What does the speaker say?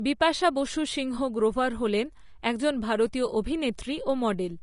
বিপাশা বসু সিংহ গ্রোভার হলেন একজন ভারতীয় অভিনেত্রী ও মডেল।